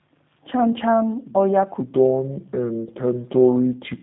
Cham Cham Oyakodon and Tandoori